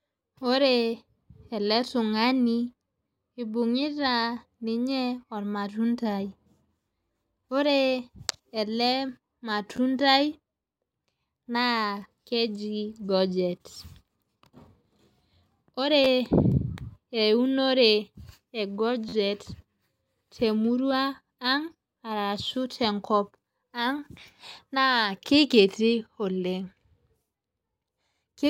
Ore ele tungani ibung'ita ninye ilmatundai, ore ele matundai naa keji gojet ore eunore e gojet temurua ang' naa kikiti oleng.